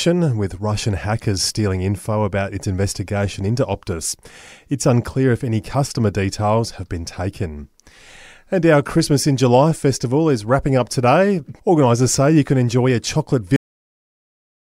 Commission, with Russian hackers stealing info about its investigation into Optus. It's unclear if any customer details have been taken. And our Christmas in July festival is wrapping up today. Organisers say you can enjoy a chocolate village, food,